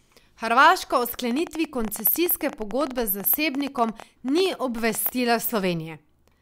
Hrvaška o sklenitvi koncesijske pogodbe z zasebnikom ni obvestila Slovenije.